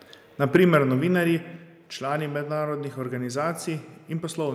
Na primer novinarji, člani mednarodnih organizacij in